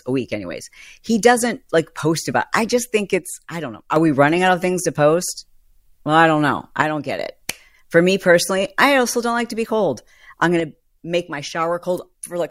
a week anyways. He doesn't like post about. I just think it's I don't know. Are we running out of things to post? Well, I don't know. I don't get it. For me personally, I also don't like to be cold. I'm going to make my shower cold for like